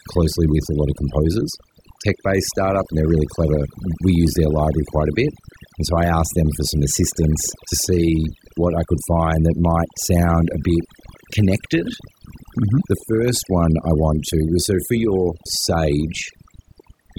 closely with a lot of composers. Tech based startup, and they're really clever. We use their library quite a bit. And so I asked them for some assistance to see what I could find that might sound a bit connected. Mm-hmm. The first one I want to was so for your Sage,